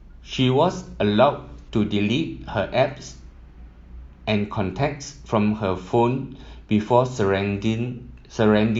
she was allowed to delete her apps and contacts from her phone before surrendering surrendering